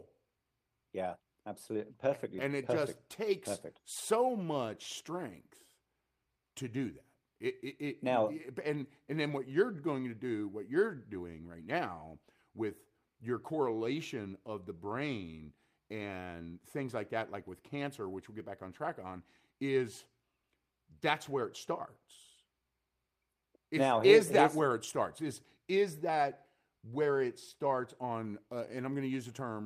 Yeah, absolutely, perfectly. And it Perfect. just takes Perfect. so much strength to do that. It, it, it, now, and and then what you're going to do, what you're doing right now with your correlation of the brain and things like that, like with cancer, which we'll get back on track on, is that's where it starts. Is, now, his, is that his, where it starts? Is is that where it starts on? Uh, and I'm going to use the term